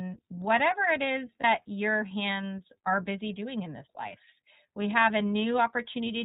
whatever it is that your hands are busy doing in this life. We have a new opportunity